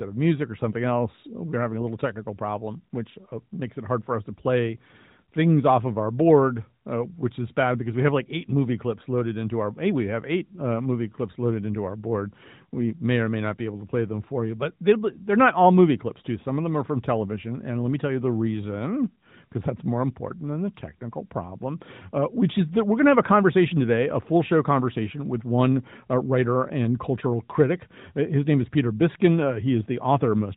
of music or something else, we're having a little technical problem, which uh, makes it hard for us to play things off of our board uh, which is bad because we have like eight movie clips loaded into our. Hey, we have eight uh, movie clips loaded into our board. We may or may not be able to play them for you, but they're not all movie clips too. Some of them are from television, and let me tell you the reason, because that's more important than the technical problem. Uh, which is that we're going to have a conversation today, a full show conversation with one uh, writer and cultural critic. Uh, his name is Peter Biskind. he is the author, most